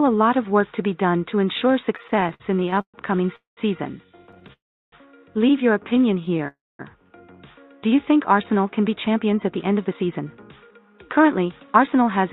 a lot of work to be done to ensure success in the upcoming season. Leave your opinion here. Do you think Arsenal can be champions at the end of the season? Currently, Arsenal has